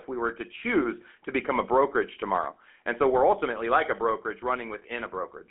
we were to choose to become a brokerage tomorrow. And so we're ultimately like a brokerage running within a brokerage.